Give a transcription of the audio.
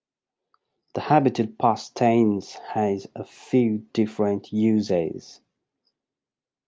The habitual past tense has a few different uses.